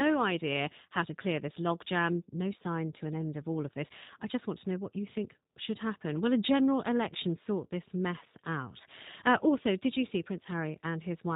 idea how to clear this logjam, no sign to an end of all of this. I just want to know what you think should happen. Will a general election sort this mess out? Uh, also, did you see Prince Harry and his